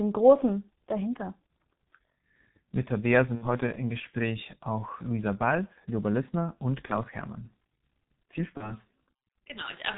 dem Großen dahinter. Mit Tabea sind heute im Gespräch auch Luisa Balz, Ljoba Lissner und Klaus Hermann. Viel Spaß! Genau, ich